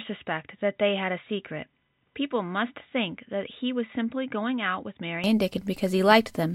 suspect that they had a secret. People must think that he was simply going out with Mary and Dickon because he liked them,